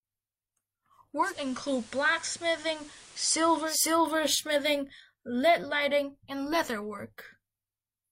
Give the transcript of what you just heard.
Workshops include blacksmithing, silversmithing, leadlighting and leatherwork.